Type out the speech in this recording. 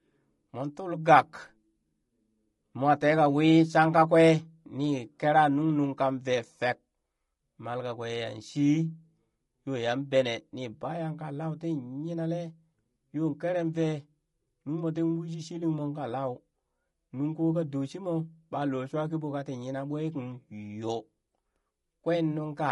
moon tul gang moo tee ka wii shankakwee ni kera nuŋ nung kan vee fek mal kakwe yanshi yoo yan benee niibaya kalau ti yila lee yoo kere vee nuŋ moo tin wi shii shili moon kalau nunko ka doo shimoo ɓaa looh shuwa kiɓoo ka ti yina ɓwe kung yoo, kwee nunka